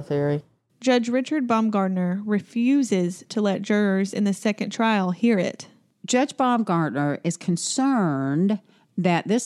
theory. Judge Richard Baumgartner refuses to let jurors in the second trial hear it. Judge Baumgartner is concerned that this